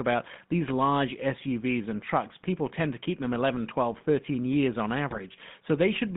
about these large SUVs and trucks. People tend to keep them 11, 12, 13 years on average. So they should